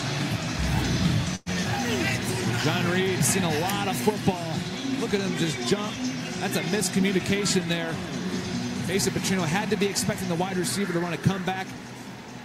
John Reid seen a lot of football. Look at him just jump. That's a miscommunication there. Asa Petrino had to be expecting the wide receiver to run a comeback.